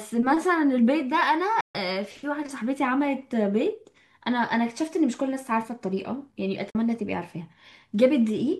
مثلا البيض ده انا آه في واحده صاحبتي عملت بيض انا انا اكتشفت ان مش كل الناس عارفه الطريقه يعني اتمنى تبقي عارفاها جابت دقيق